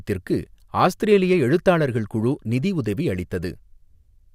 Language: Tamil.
பயணத்திற்கு ஆஸ்திரேலிய எழுத்தாளர்கள் குழு நிதியுதவி அளித்தது.